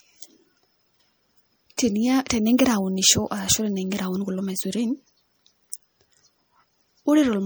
tenigira aunisho arashu tenigira aun kulo maisurin, ore